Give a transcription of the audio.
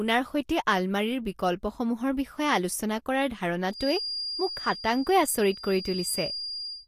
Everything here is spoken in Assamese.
আপোনাৰ সৈতে আলমাৰীৰ বিকল্পসমূহৰ বিষয়ে আলোচনা কৰাৰ ধাৰণাটোৱে মোক খাটাংকৈ আচৰিত কৰি তুলিছে।